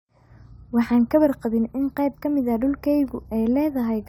Waxaan ka warqabin in qayb ka mid ah dhulkayagu ay leedahay